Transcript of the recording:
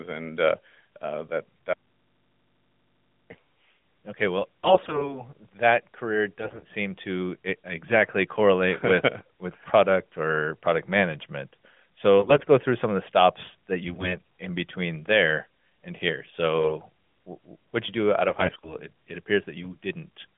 and uh, uh, that that me. Okay, well, also that career doesn't seem to exactly correlate with with product or product management. So let's go through some of the stops that you went in between there and here. So what'd you do out of high school? It, it appears that you didn't